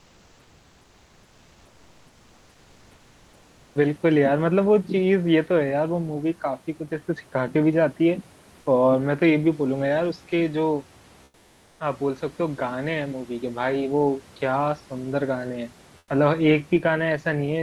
बिल्कुल यार मतलब वो चीज ये तो है यार वो मूवी काफी कुछ ऐसे सिखा के भी जाती है और मैं तो ये भी बोलूंगा यार उसके जो आप बोल सकते हो गाने हैं मूवी के भाई वो क्या सुंदर गाने हैं मतलब एक भी गाना ऐसा नहीं है